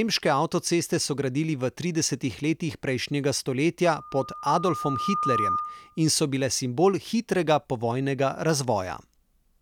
Nemške avtoceste so gradili v tridesetih letih prejšnjega stoletja pod Adolfom Hitlerjem in so bile simbol hitrega povojnega razvoja.